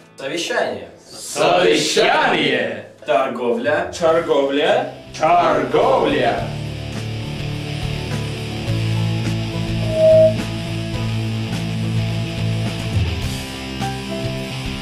Совещание. Совещание. Торговля. Торговля. Торговля.